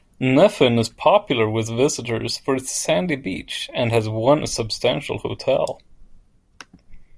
Nefyn is popular with visitors for its sandy beach, and has one substantial hotel.